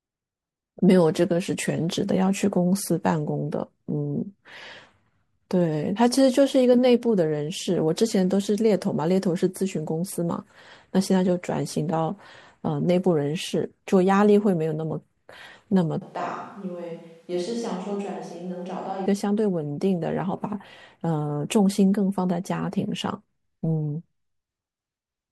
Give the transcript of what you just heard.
没有这个是全职的，要去公司办公的，嗯，对，他其实就是一个内部的人事。我之前都是猎头嘛，猎头是咨询公司嘛，那现在就转型到呃内部人事，就压力会没有那么那么大，因为也是想说转型能找到一个相对稳定的，然后把呃重心更放在家庭上。嗯，